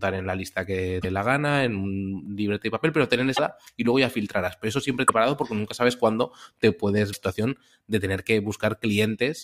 en la lista que la gana, en un librete y papel, pero tener esa apuntada y luego ya filtrarás. Pero eso siempre preparado porque nunca sabes cuándo te puedes situación de tener que buscar clientes